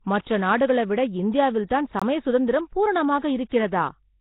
மற்ற நாடுகளைவிட இந்தியாவில்தான் சமய சுதந்திரம் பூரணமாக இருக்கிறதா...